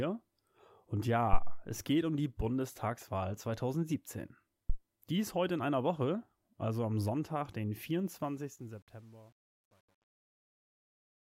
mir. Und ja, es geht um die Bundestagswahl 2017. Dies heute in einer Woche, also am Sonntag, den 24. September 2017.